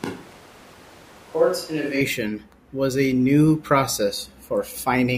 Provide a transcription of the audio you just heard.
Cort's innovation was a new process for "fining"